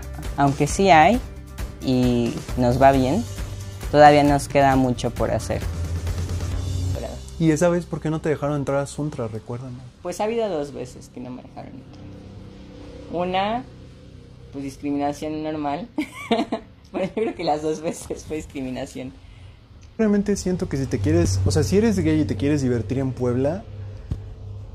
aunque sí hay y nos va bien, todavía nos queda mucho por hacer. ¿Y esa vez por qué no te dejaron entrar a Suntra, recuérdame? Pues ha habido dos veces que no me dejaron entrar. Una, pues discriminación normal. bueno, yo creo que las dos veces fue discriminación. Realmente siento que si te quieres, o sea, si eres gay y te quieres divertir en Puebla,